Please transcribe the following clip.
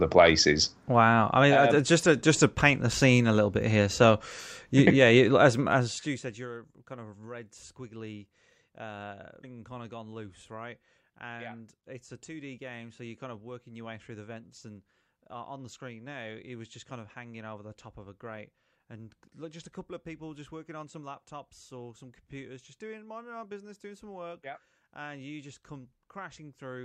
places. Wow! I mean, um, just to just to paint the scene a little bit here. So, you, yeah, you, as as Stu said, you're kind of red squiggly, uh, string kind of gone loose, right? And yeah. it's a 2D game, so you're kind of working your way through the vents and uh, on the screen now, it was just kind of hanging over the top of a grate. And just a couple of people just working on some laptops or some computers, just doing minding our business, doing some work. Yep. And you just come crashing through